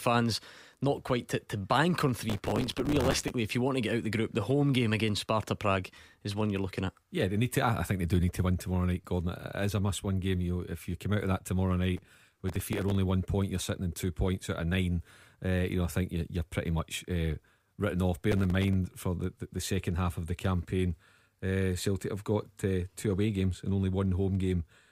fans, not quite to, to bank on three points, but uh-huh. realistically, uh-huh. if you want to get out the group, the home game against Sparta Prague is one you're looking at. Yeah, they need to. I think they do need to win tomorrow night, Gordon. As a must-win game. You, if you come out of that tomorrow night with defeat or only one point, you're sitting in two points out of nine. Uh, you know, I think you, are pretty much uh, written off. Bearing in mind for the, the, the second half of the campaign uh, Celtic have got uh, two away games and only one home game